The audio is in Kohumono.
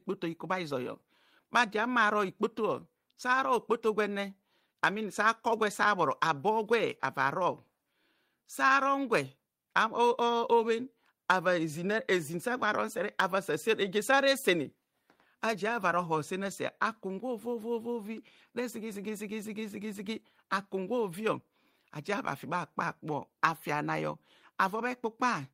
ikubha hizoi bhajian bharo ikpoto saro okpoto gwenne amin sakor gwe sa bhoro abor gwe ava ro, saron gwe sah obhen ava gwe hezin sa gwo aron sere ava sa se reje sa resene ajia ava rohor sere asea akum se ovovovovi akam gwere zigi zigi zigi akum gwe ovio aji ava fi bha kpakpo afi bhanai avo hekpukpa